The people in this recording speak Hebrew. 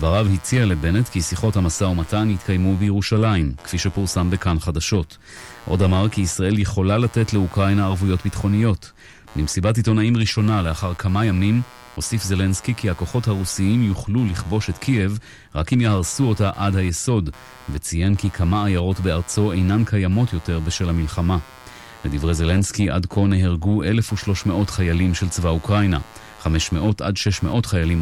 לדבריו הציע לבנט כי שיחות המשא ומתן יתקיימו בירושלים, כפי שפורסם בכאן חדשות. עוד אמר כי ישראל יכולה לתת לאוקראינה ערבויות ביטחוניות. במסיבת עיתונאים ראשונה לאחר כמה ימים, הוסיף זלנסקי כי הכוחות הרוסיים יוכלו לכבוש את קייב רק אם יהרסו אותה עד היסוד, וציין כי כמה עיירות בארצו אינן קיימות יותר בשל המלחמה. לדברי זלנסקי, עד כה נהרגו 1,300 חיילים של צבא אוקראינה. 500 עד 600 חיילים